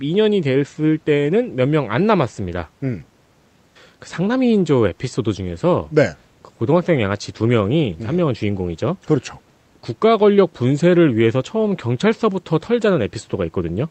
됐을 때는 몇 명 안 남았습니다. 음. 그 상남이인조 에피소드 중에서 네. 그 고등학생 양아치 두 명이 음. 한 명은 주인공이죠. 그렇죠. 국가 권력 분쇄를 위해서 처음 경찰서부터 털자는 에피소드가 있거든요.